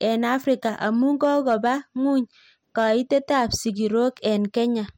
eng Afrika amuu kokopaa nguny kaitet ap sigiroik eng kenya